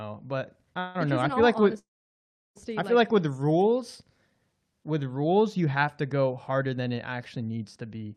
know, but I don't because know. I feel like honesty, with, I feel like, with the rules with rules, you have to go harder than it actually needs to be